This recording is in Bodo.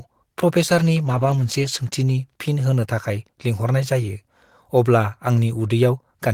प्रफेसारनि माबा मोनसे सोंथिनि फिन होनो थाखाय लिंहरनाय जायो अब्ला आंनि उदैयाव